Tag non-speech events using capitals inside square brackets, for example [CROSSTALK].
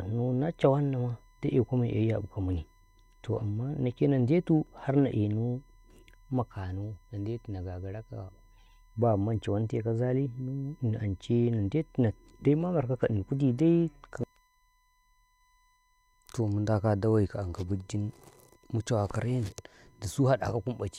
na cawannama dake kuma kyai yaƃi ka muni toh amma inawke na ndetu harna eno memme kanaw na gaggarikaw [NOISE] ba mandi cawan takaw kyakaranau ndetu ma marko ka ini kuti dai [NOISE] tohmu ndakaw a dawe ka amka biggim mu [NOISE] cawakaw rayim dusu hadakaw kumƃachi